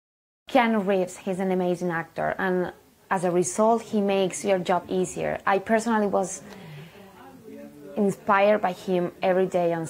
Keanu Reeves, he's an amazing actor and as a result, he makes your job easier. I personally was inspired by him every day on